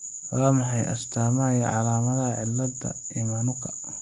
Waa maxay astaamaha iyo calaamadaha cillada Emanuka?